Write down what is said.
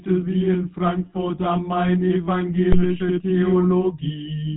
sie in Frankfurt am Main evangelische Theologie.